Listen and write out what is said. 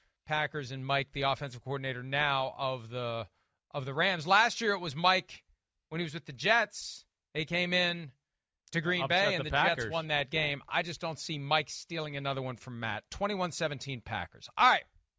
Packers and Mike, the offensive coordinator now of the of the Rams. Last year it was Mike when he was with the Jets they came in to Green Upset Bay, and the, the Jets won that game. I just don't see Mike stealing another one from Matt. 21 17 Packers. All right,